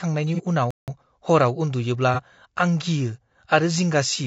नायखांनायनि उनाव हराव उन्दुयोब्ला आं गियो आरो जिंगा सियो।